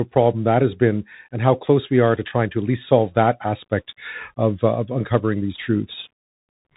a problem that has been and how close we are to trying to at least solve that aspect of, uh, of uncovering these truths